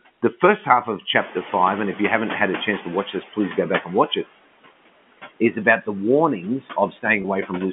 the first half of chapter five, and if you haven't had a chance to watch this, please go back and watch it is about the warnings of staying away from loose